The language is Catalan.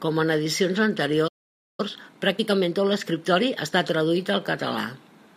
com en edicions anteriors, pràcticament tot l'escriptori està traduït al català.